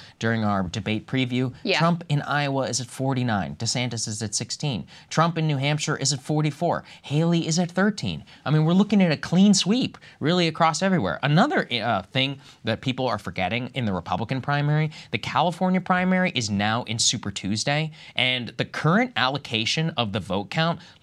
during our debate preview. Yeah. Trump in Iowa is at 49. DeSantis is at 16. Trump in New Hampshire is at 44. Haley is at 13. I mean, we're looking at a clean sweep really across everywhere. Another uh, thing that people are forgetting in the Republican primary, the California primary is now in Super Tuesday, and the current allocation of the vote count